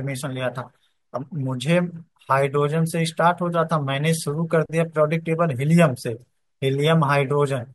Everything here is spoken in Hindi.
एडमिशन लिया था अब मुझे हाइड्रोजन से स्टार्ट हो जाता मैंने शुरू कर दिया पीरियोडिक टेबल हीलियम से हीलियम हाइड्रोजन